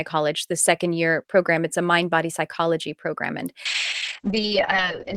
College, the second year program. It's a mind body psychology program. And the uh,